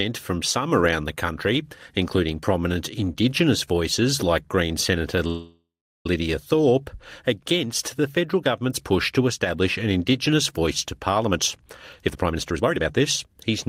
from some around the country, including prominent Indigenous voices like Green Senator Lydia Thorpe, against the federal government's push to establish an Indigenous voice to Parliament. If the Prime Minister is worried about this, he's